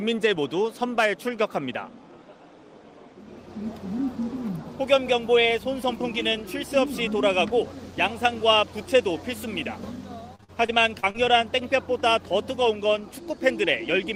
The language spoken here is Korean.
김민재 모두 선발 출격합니다. 폭염 경보에 손 선풍기는 쉴새 없이 돌아가고 양상과 부채도 필수입니다. 하지만 강렬한 땡볕보다 더 뜨거운 건 축구 팬들의 열기입니다.